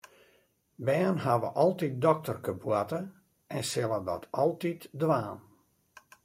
Bern hawwe altyd dokterkeboarte en sille dat altyd dwaan.